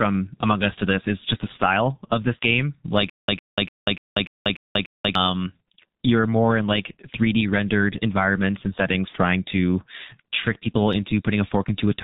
from Among Us to this is just the style of this game. Like Um, you're more in like 3D rendered environments and settings trying to trick people into putting a fork into a